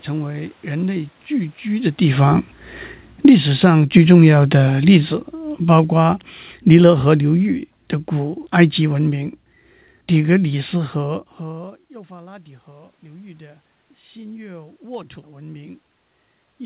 成为人类聚居的地方。历史上最重要的例子包括尼罗河流域的古埃及文明、底格里斯河和幼发拉底河流域的新月沃土文明、印度